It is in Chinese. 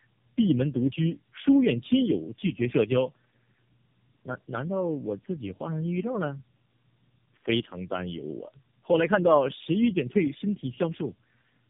闭门独居、疏远亲友、拒绝社交。难难道我自己患上抑郁症了？非常担忧啊。后来看到食欲减退、身体消瘦，